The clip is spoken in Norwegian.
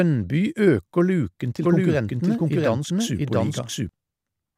Brøndby øker luken til konkurrentene i dansk superliga.